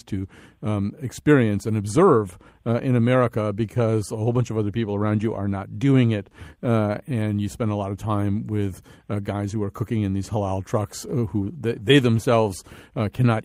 to um, experience and observe uh, in America because a whole bunch of other people around you are not doing it, uh, and you spend a lot of time with uh, guys who are cooking in these halal trucks who they, they themselves cannot